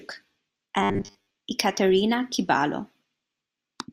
and Yekaterina Kibalo.